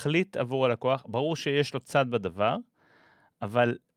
מחליט עבור הלקוח, ברור שיש לו צד בדבר, אבל